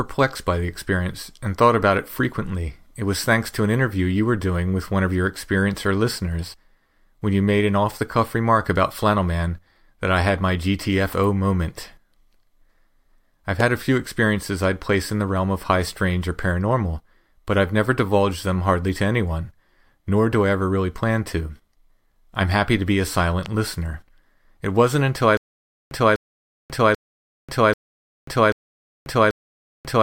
perplexed by the experience and thought about it frequently. It was thanks to an interview you were doing with one of your experiencer listeners when you made an off the cuff remark about Flannel Man that I had my GTFO moment. I've had a few experiences I'd place in the realm of high strange or paranormal, but I've never divulged them hardly to anyone, nor do I ever really plan to. I'm happy to be a silent listener. It wasn't until I your